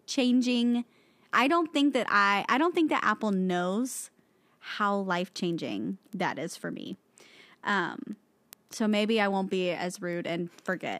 changing. I don't think that I I don't think that Apple knows how life changing that is for me. Um, so maybe I won't be as rude and forget.